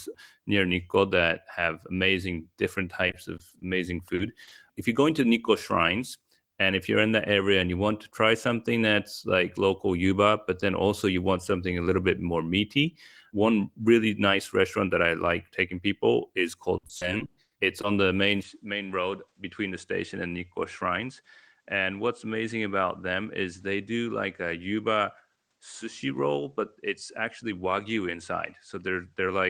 near Nikko that have amazing different types of amazing food. If you go into Nikko shrines, and if you're in that area and you want to try something that's like local yuba, but then also you want something a little bit more meaty, one really nice restaurant that I like taking people is called Zen. It's on the main main road between the station and Nikko Shrines. And what's amazing about them is they do like a yuba sushi roll, but it's actually wagyu inside. So they're they're like um,